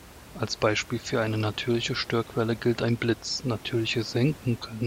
Als Beispiel für eine natürliche Störquelle gilt ein Blitz, natürliche Senken können